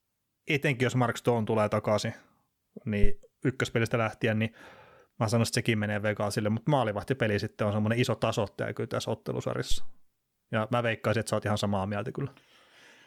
etenkin jos Mark Stone tulee takaisin, niin ykköspelistä lähtien, niin mä sanoisin, että sekin menee Vegasille, mutta maalivahtipeli sitten on semmoinen iso tasoittaja kyllä tässä ottelusarissa. Ja mä veikkaisin, että sä oot ihan samaa mieltä kyllä.